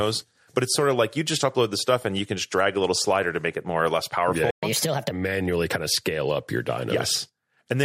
dynos but it's sort of like you just upload the stuff and you can just drag a little slider to make it more or less powerful. Yeah, you still have to manually kind of scale up your dynos. Yes. And